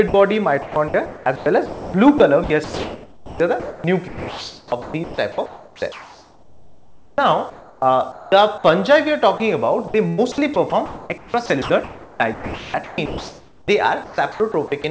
body, mitochondria as well as the blue color we are seeing. These are the nucleus of these type of cells. Now, uh, the fungi we are talking about, they mostly perform extracellular digestion. That means they are saprotrophic in